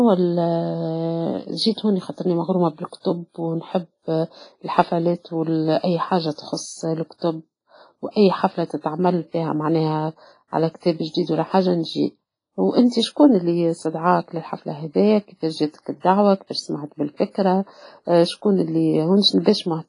رأيك في الحفلة؟". نحب نتعرف على اهتماماته ونشارك قصصنا. يمكن نكتشف نقاط مشتركة ونتبادل الأرقام. الهدف هو بناء علاقة جديدة وخلق